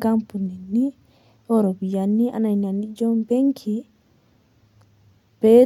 nkampunini oropiani ana enia nijoo mbenkii pee